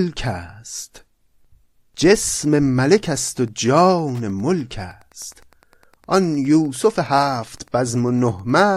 است جسم ملک است و جان ملک است آن یوسف هفت بزم و نه